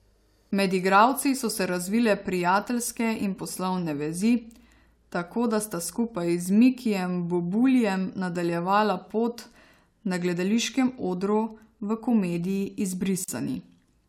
Med igralci so se razvile prijateljske in poslovne vezi, tako da sta skupaj z Mikijem Bubuljem nadaljevala pot na gledališkem odru v komediji Izbrisani.